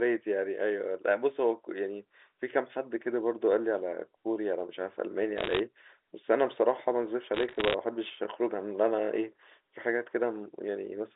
ريت يعني ايوه لا بص هو ك- يعني في كام حد كده برضو قال لي على كوري على مش عارف الماني على ايه بس انا بصراحه ما اكذبش عليك ما بحبش اخرج عن اللي انا ايه في حاجات كده م- يعني مثلا